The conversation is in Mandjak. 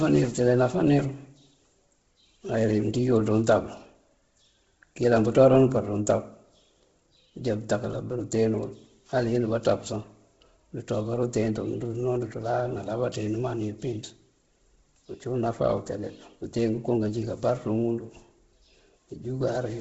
náfanir, náfanir mëënţíj uwël ţí untáb ţí këëyëlan pëëncoran umpaţ dí untab. Unjá bëëtákáala núurënteen uwël. Ŋal ind bá ţáfal sá ndëënţúwa koonteen uwel dúunonţëntël áa náalabaţee nëëmaŋ keempíinţ. Uncíwun náfá utele. Këënten ngënko ngáanjee ngëëmpar ţí umundu, unjúngar wí,